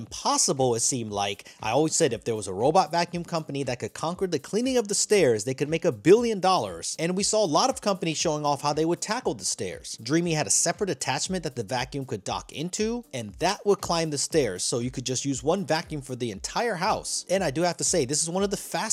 impossible, it seemed like. I always said if there was a robot vacuum company that could conquer the cleaning of the stairs, they could make a billion dollars. And we saw a lot of companies showing off how they would tackle the stairs. Dreame had a separate attachment that the vacuum could dock into, and that would climb the stairs, so you could just use one vacuum for the entire house. And I do have to say, this is one of the fastest